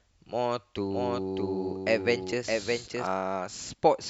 more to adventures uh sports